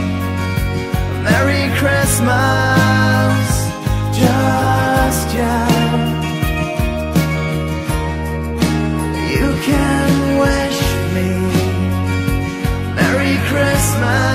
Christmas, just yet. You can wish me Merry Christmas.